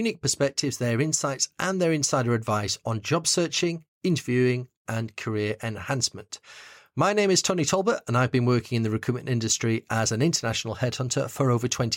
unique perspectives, their insights, and their insider advice on job searching, interviewing, and career enhancement. My name is Tony Talbot, and I've been working in the recruitment industry as an international headhunter for over 20